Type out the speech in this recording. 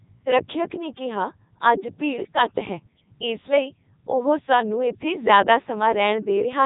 ਰੱਖਿਅਕ ਨੇ ਕਿਹਾ ਅੱਜ ਭੀੜ ਘੱਟ ਹੈ। ਇਸ ਲਈ ਉਹ ਸਾਨੂੰ ਇੱਥੇ ਜ਼ਿਆਦਾ ਸਮਾਂ ਰਹਿਣ ਦੇ ਰਿਹਾ